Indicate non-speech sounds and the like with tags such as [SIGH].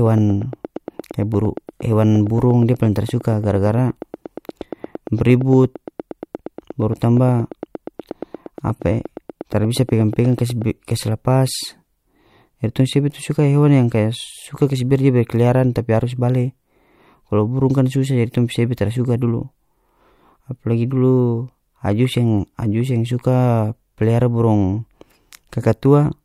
hewan kaya [HESITATION] hewan burung dia paling tara suka gara-gara beribut baru tambah apa e tara bisa pegang-pegang kase [HESITATION] lapas jadi tong sebe tu suka hewan yang kaya suka kas biar dia berkeliaran tapi harus bale kalo burung kan susah jadi tong pe sebe tara suka dulu apalagi dulu ajus yang ajus yang suka pelihara burung kakatua